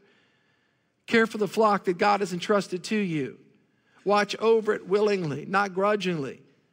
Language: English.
care for the flock that god has entrusted to you watch over it willingly not grudgingly